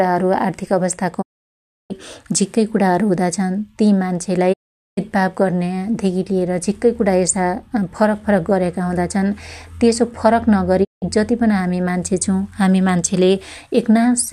कुणाहरु आर्थिक अवस्था झिक्कै कुणाअरु हुदा छन् । ति मान्छेलाई भेदभाव गर्न्या धेकी लिएर झिक्कै कुणा यसा फरक फरक गर्याका हुदा छ। त्यसो फरक नगरी जत्ती पन हामि मान्छे छु हामि मान्छेले एकनास्सै